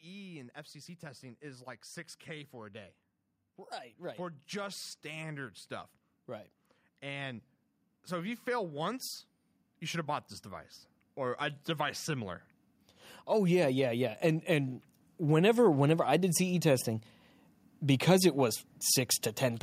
CE and FCC testing is like six k for a day. Right, right. For just standard stuff. Right. And so if you fail once, you should have bought this device or a device similar. Oh yeah, yeah, yeah. And and whenever whenever I did CE testing, because it was six to ten